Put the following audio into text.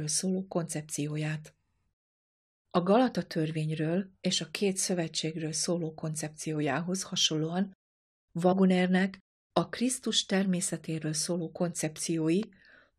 szóló koncepcióját. A Galata törvényről és a két szövetségről szóló koncepciójához hasonlóan Wagonernek a Krisztus természetéről szóló koncepciói,